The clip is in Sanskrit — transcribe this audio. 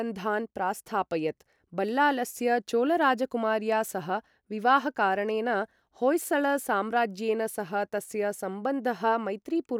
प्रास्थापयत् बल्लालस्य चोलराजकुमार्या सह विवाहकारणेन होयसळ् साम्राज्येन सह तस्य सम्बन्धः मैत्रीपूर्णः